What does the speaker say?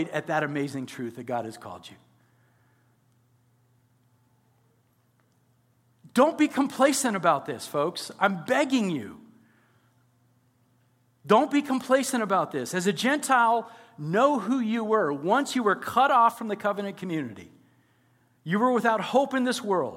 at that amazing truth that God has called you. Don't be complacent about this, folks. I'm begging you. Don't be complacent about this. As a Gentile, know who you were. Once you were cut off from the covenant community, you were without hope in this world.